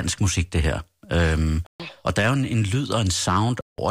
dansk musik, det her. Øhm, Og der er jo en, en lyd og en sound over